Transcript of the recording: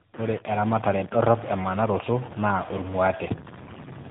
ore eramatare dorop emanaroto naa ormuate